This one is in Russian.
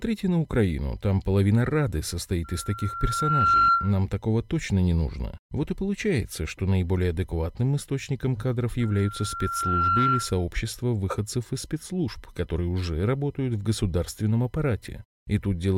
на Украину, там половина Рады состоит из таких персонажей, нам такого точно не нужно. Вот и получается, что наиболее адекватным источником кадров являются спецслужбы или сообщества выходцев из спецслужб, которые уже работают в государственном аппарате. И тут дело